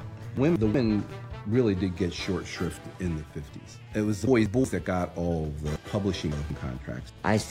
the women really did get short shrift in the 50s. It was the boys that got all the publishing contracts. I